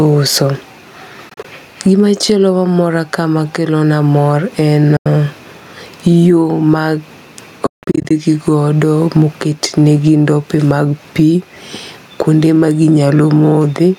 uso, gimachielo mamora kae makelona mor en yo mag opithgigodo maketnegi ndope mag pi kwonde ma ginyalo mothe